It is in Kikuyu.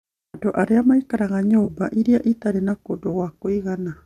Andũ arĩa maikaraga nyũmba irĩa itarĩ na kũndũ gwa kũigana